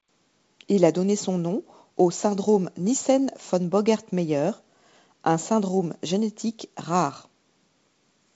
Il a donné son nom au syndrome Nyssen-Von Bogaert-Meyer, un syndrome génétique rare.